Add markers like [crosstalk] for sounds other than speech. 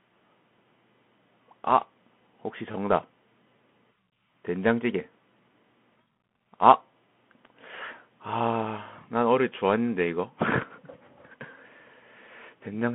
아, 혹시 정답. 된장찌개. 아, 아, 난 어릴 때 좋았는데 이거. [laughs]